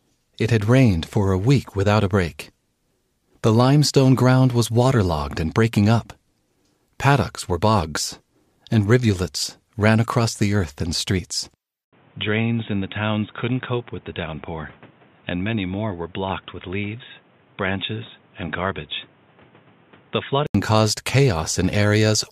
It had rained for a week without a break. The limestone ground was waterlogged and breaking up. Paddocks were bogs, and rivulets ran across the earth and streets. Drains in the towns couldn't cope with the downpour, and many more were blocked with leaves, branches, and garbage the flooding caused chaos in areas